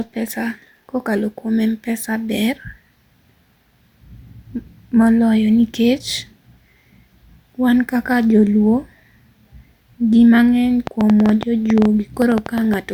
pesa kokalo kuom m-pesa ber moloyo nikech wan kaka joluo, ji mang'eny kuomwa jojuogi koro ka ng'ato